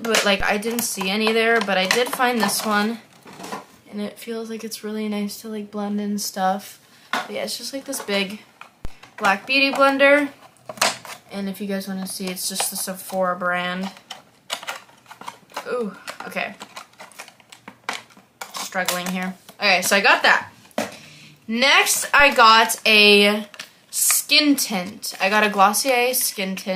but like I didn't see any there, but I did find this one and it feels like it's really nice to like blend in stuff. But yeah, it's just like this big Black Beauty blender. And if you guys want to see, it's just the Sephora brand. Ooh, okay. Struggling here. Okay, so I got that. Next, I got a skin tint. I got a Glossier skin tint.